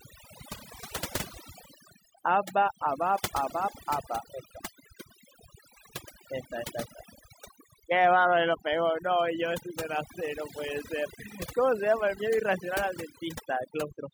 Abba, abab, abab, abba. Esta, esta, esta, esta. Qué bárbaro, lo pegó. No, yo sí me la sé, no puede ser. ¿Cómo se llama el miedo irracional al dentista? Claustrofobia,